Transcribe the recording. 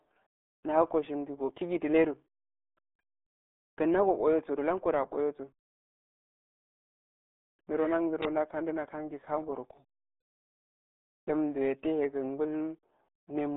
nahukko shin ghi gokkigiduledu gunna goqoyosoh niro ndawududu ndawhengu hamgorokoh, dumdu edde ehegumbul menbu